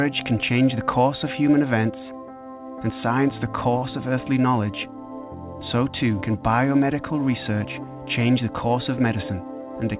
courage can change the course of human events and science the course of earthly knowledge, so too can biomedical research change the course of medicine and